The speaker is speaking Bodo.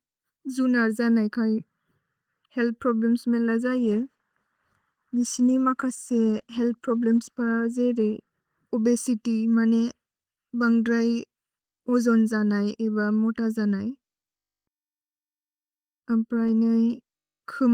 जुनर् जनय् कज् हेअल्थ् प्रोब्लेम्स् मेल जयिर्। ए सिनिम कक्से हेअल्थ् प्रोब्लेम्स् प जेरे ओबेसित्य् मने बन्ग्द्रै ओजोन् जनय् एब मोत जनय्। अम् प्रएनय् खमनि